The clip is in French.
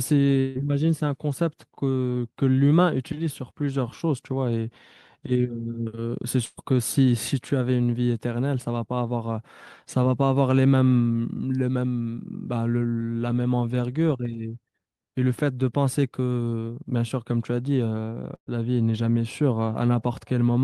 c'est, j'imagine, c'est un concept que, que l'humain utilise sur plusieurs choses, tu vois. Et, et euh, c'est sûr que si, si tu avais une vie éternelle, ça va pas avoir, euh, ça va pas avoir les mêmes, les mêmes, bah, le- la même envergure. Et, et le fait de penser que, bien sûr, comme tu as dit, euh, la vie n'est jamais sûre. euh, À n'importe quel